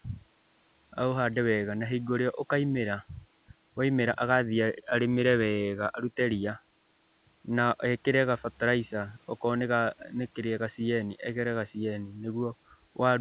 Aũhande wega na hingo ĩrĩa ũkaimĩra, waimĩra agathiĩ arĩmĩre wega, arute ria na ekĩre gabataraica okorwo nĩ kĩrĩa ga CAN, ekĩre ga CAN nĩguo waru